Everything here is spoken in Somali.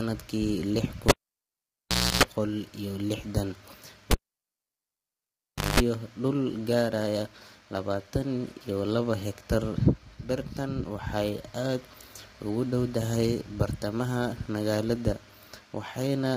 sanadkii lix kun boqol iyo lixdan, fadhiyo dhul gaaraya labaatan iyo labo hektar. Beertan waxay aad ugu dhowdahay bartamaha magaalada, waxayna